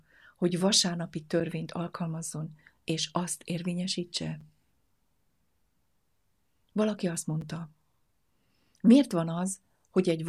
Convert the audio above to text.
hogy vasárnapi törvényt alkalmazzon, és azt érvényesítse. Valaki azt mondta, miért van az, hogy egy